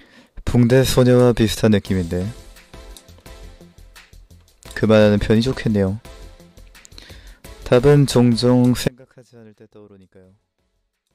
붕대 소녀와 비슷한 느낌인데 그만하는 편이 좋겠네요. 답은 종종